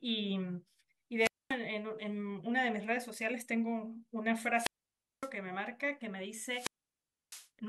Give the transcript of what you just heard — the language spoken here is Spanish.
y, y en, en- en una de mis redes sociales tengo una frase que me marca que me dice,